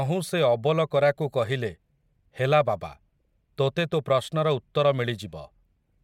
ତହୁଁ ସେ ଅବୋଲକରାକୁ କହିଲେ, ହେଲା ବାବା, ତୋତେ ତୋ ପ୍ରଶ୍ନର ଉତ୍ତର ମିଳିଯିବ,